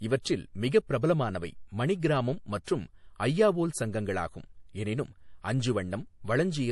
இவற்றில் மிகப் பிரபலமானவை மணிகிராமம் மற்றும் அய்யாவோல் சங்கங்களாகும், எனினும் அஞ்சுவண்ணம், வளஞ்சியர்